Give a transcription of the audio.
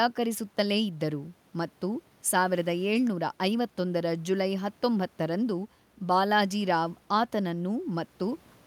ನಿರಾಕರಿಸುತ್ತಲೇ ಇದ್ದರು ಮತ್ತು ೧೭೫೧ರ ಜುಲೈ ೧೯ರಂದು ಬಾಲಾಜಿ ರಾವ್ ಆತನನ್ನು ಮತ್ತು